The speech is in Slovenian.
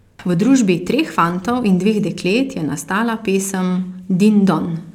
V družbi treh fantov in dveh deklet je nastala pesem Din Don.